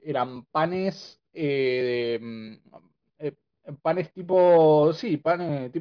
eran panes, eh, de, mm, eh, panes tipo, sí, panes tipo